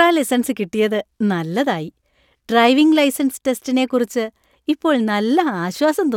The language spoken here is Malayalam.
ലെസണ്‍സ് കിട്ടിയത് നല്ലതായി! ഡ്രൈവിംഗ് ലൈസൻസ് ടെസ്റ്റിനെ കുറിച്ച് ഇപ്പോൾ നല്ല ആശ്വാസം